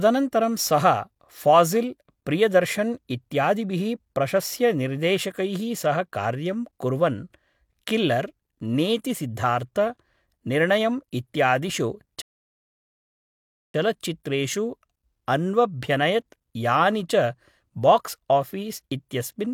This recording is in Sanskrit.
तदनन्तरं सः फ़ाज़िल्, प्रियदर्शन् इत्यादिभिः प्रशस्यनिर्देशकैः सह कार्यं कुर्वन् किल्लर्,, नेति सिद्धार्थ, निर्णयम् इत्यादिषु चलच्चित्रेषु अन्वभ्यनयत् यानि च बाक्स् आफ़ीस् इत्यस्मिन्